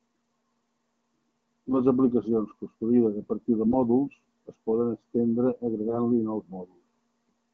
Les aplicacions construïdes a partir de mòduls es poden estendre agregant-li nous mòduls.